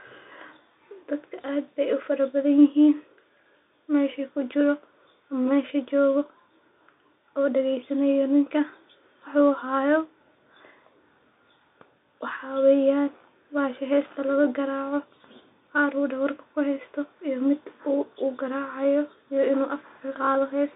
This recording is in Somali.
yihin, dadka aad be u fara badan yihin meshu ku jiro mesha jogo ninka wuxuu hayo, waxaa weyan bahasha hesta laga garaco u dawarka ku hasto iyo miid u garacaya iyo in u afka ka qadho